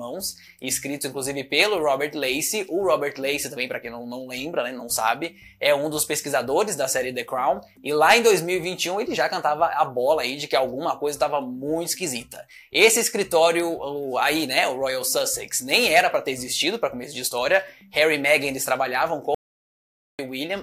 Irmãos, escrito inclusive pelo Robert Lacey. O Robert Lacey também, para quem não, não lembra, né, não sabe, é um dos pesquisadores da série The Crown, e lá em 2021 ele já cantava a bola aí de que alguma coisa estava muito esquisita. Esse escritório aí, né, o Royal Sussex, nem era para ter existido para começo de história. Harry e Meghan eles trabalhavam com William